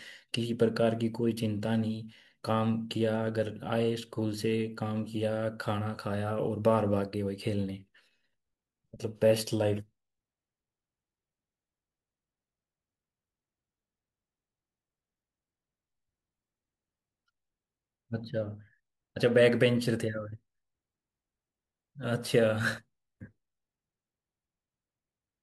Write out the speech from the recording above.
किसी प्रकार की कोई चिंता नहीं काम किया अगर आए स्कूल से काम किया खाना खाया और बाहर भाग गए वही खेलने मतलब बेस्ट लाइफ अच्छा अच्छा बैक बेंचर थे आप। अच्छा